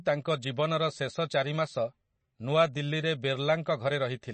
ତାଙ୍କ ଜୀବନର ଶେଷ ଚାରିମାସ ନୂଆଦିଲ୍ଲୀରେ ବିର୍ଲାଙ୍କ ଘରେ ରହିଥିଲେ